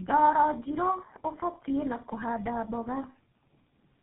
ndoro njiru ubatie na kuhanda mboga